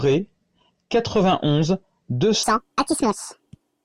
quatre-vingt-onze, deux cents Athis-Mons